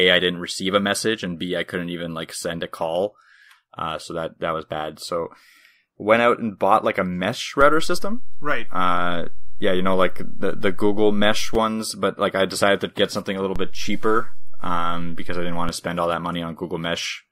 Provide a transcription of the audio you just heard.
a I didn't receive a message and b I couldn't even like send a call, uh, so that that was bad. So went out and bought like a mesh router system, right? Uh, yeah, you know, like the the Google Mesh ones, but like I decided to get something a little bit cheaper um, because I didn't want to spend all that money on Google Mesh